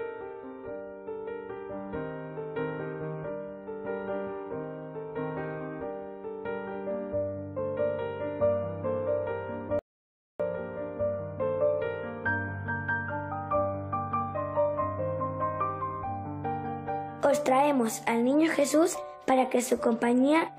os traemos al Niño Jesús para que su compañía